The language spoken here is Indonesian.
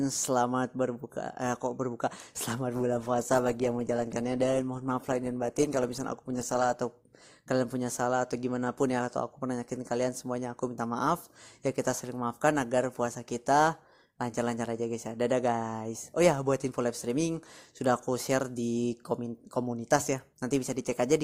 selamat berbuka, eh, kok berbuka, selamat bulan puasa bagi yang menjalankannya dan mohon maaf lain dan batin kalau misalnya aku punya salah atau kalian punya salah atau gimana pun ya atau aku pernah nyakitin kalian semuanya aku minta maaf ya kita sering maafkan agar puasa kita lancar-lancar aja guys ya dadah guys oh ya buat info live streaming sudah aku share di komunitas ya nanti bisa dicek aja di